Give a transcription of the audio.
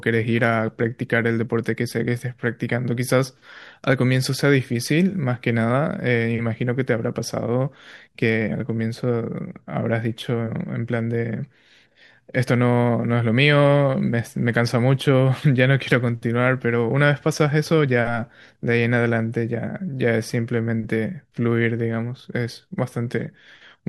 querés ir a practicar el deporte que sea que estés practicando. Quizás al comienzo sea difícil, más que nada. eh, imagino que te habrá pasado que al comienzo habrás dicho en plan de, esto no, no es lo mío, me, me cansa mucho, ya no quiero continuar, pero una vez pasas eso, ya de ahí en adelante ya, ya es simplemente fluir, digamos, es bastante